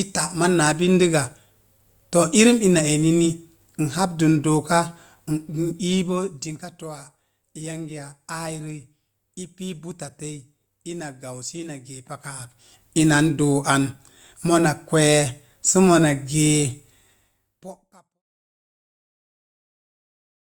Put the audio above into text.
i ta’ máz naa bindiga, too irəm ina enini n hapdən dooka. n ii bo dingka to'a áái rəi i pii butattə. I na gan sə ina gee paka ak ina n do̱o̱ an mona kwe̱e̱ so mona gee po'ka pon, ni po'nee ee dɔga marik